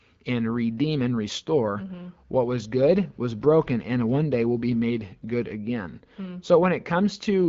and redeem and restore mm-hmm. what was good was broken and one day will be made good again. Mm-hmm. So when it comes to